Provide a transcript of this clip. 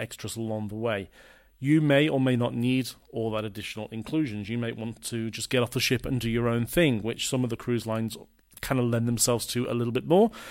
extras along the way. You may or may not need all that additional inclusions. You may want to just get off the ship and do your own thing, which some of the cruise lines kind of lend themselves to a little bit more.